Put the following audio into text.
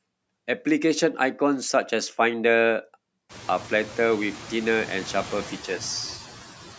application icon such as Finder are flatter with thinner and sharper features